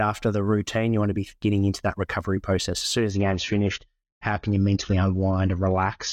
after the routine, you want to be getting into that recovery process. As soon as the game's finished, how can you mentally unwind and relax